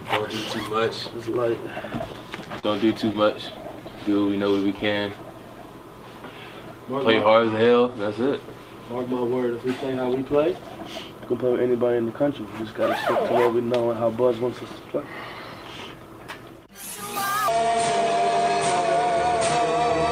Don't do too much. It's light. don't do too much. Do what we know what we can. Mark play hard as hell. That's it. Mark my word. If we play how we play, we can play with anybody in the country. We just gotta stick to what we know and how Buzz wants us to play.